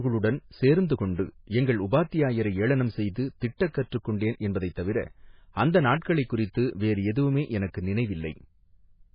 சிறுவர்குளுடன் சேர்ந்து கொண்டு, எங்கள் உபாத்தியாயரை, ஏளனம் செய்து திட்டக் கற்றுக் கொண்டேன், என்பதை தவிர, அந்த நாட்களை குறித்து வேறு எதுவுமே எனக்கு நினைவில்லை.